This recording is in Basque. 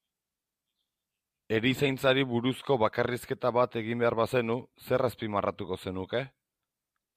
Erizaintzari buruzko bakarrizketa bat egin behar bazenu, zer azpimarratuko zenuke?